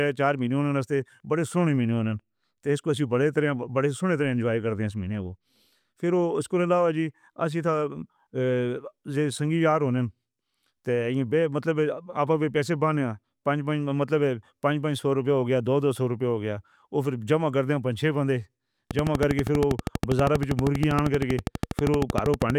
بڑے اینجوے کر دِیا اِس مہینے او۔ پھر او اُسکو لاوا جی اشیتا مطلب آپ ابھی پیسے بنا پانچ ہو گیا، دو ہو گیا اَور پھر جما کرتے ہے پر چھے بندے جما کر کے پھر او بازارہ پے جو مرغی آنا کر کے پھر او کاروں پانڈے